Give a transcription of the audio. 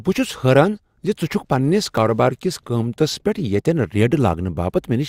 بہٕ چُھس حٲران زِ ژٕ چھکھ پنٛنس کارٕبار کس قیمتس پیٹھ ییٚتین ریڈٕ لاگنہٕ باپتھ مےٚ نش